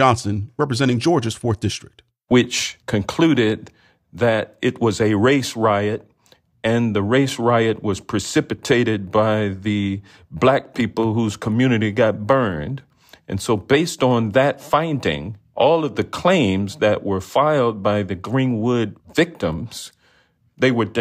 Johnson, representing Georgia's 4th District. Which concluded that it was a race riot, and the race riot was precipitated by the black people whose community got burned. And so, based on that finding, all of the claims that were filed by the Greenwood victims. They were